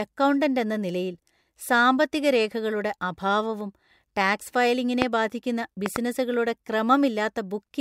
accountant എന്ന നിലയിൽ, സാമ്പത്തിക രേഖകളുടെ അഭാവവും ടാക്സ് ഫയലിംഗിനെ ബാധിക്കുന്ന ബിസിനസുകളുടെ ക്രമമില്ലാത്ത ബുക്ക്